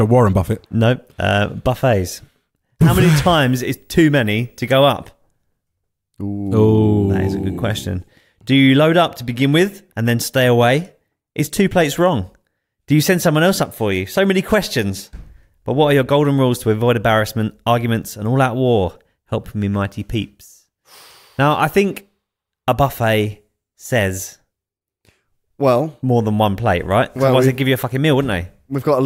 Warren Buffett. No, uh, buffets. How many times is too many to go up? Ooh. Ooh. That is a good question. Do you load up to begin with and then stay away? Is two plates wrong? Do you send someone else up for you? So many questions. But what are your golden rules to avoid embarrassment, arguments, and all out war? Help me, mighty peeps. Now, I think a buffet says well, more than one plate, right? Well, Otherwise, they give you a fucking meal, wouldn't they? We've got a